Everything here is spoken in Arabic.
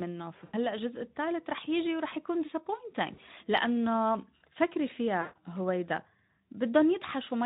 منه فهلا الجزء الثالث رح يجي ورح يكون disappointing لانه فكري فيها هويدا بدهم يضحشوا